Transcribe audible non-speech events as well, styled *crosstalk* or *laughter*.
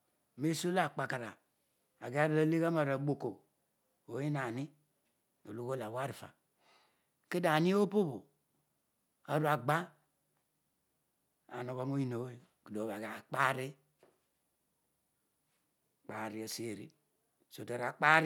mesiolo akpakara aghi alegha maraboko, pouiun ani oloughool awarifa kedio ani opobho aruagba rooyrin ooy kedio ooy obho aghi akpari *hesitation* kpari aseeri.